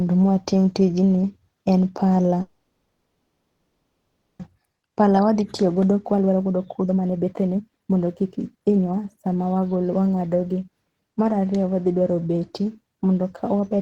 mondo watim tijni en pala. Pala wadhi tiyo godo ka walwero godo kudho man e bethene mondo kik hinywa sama wang'adogi. Mar ariyo wadhi dwaro beti mondo kawabetogo